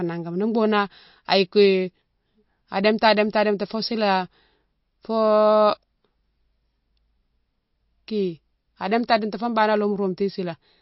nankama ni boughoune a yiki adéme ti- adéme ti- adéme ti fou sila fo ki, adéme ti- adéme ti fo banan a loume roumtoughi sila